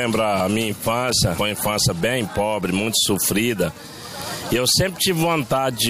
lembra a minha infância. Foi uma infância bem pobre, muito sofrida. E eu sempre tive vontade de